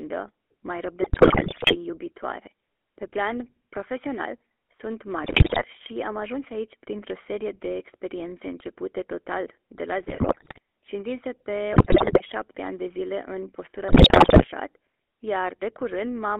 blândă, mai răbdătoare și iubitoare. Pe plan profesional, sunt marketer și am ajuns aici printr-o serie de experiențe începute total de la zero și întinse pe o perioadă de șapte ani de zile în postura de angajat, iar de curând m-am